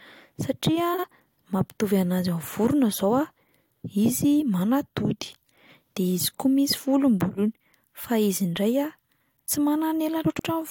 satria mampitovy anazy amin'ny vorona zao a, izy manatody, de izy koa misy volombolony, fa izy indray a tsy manan'elatra ohatran'ny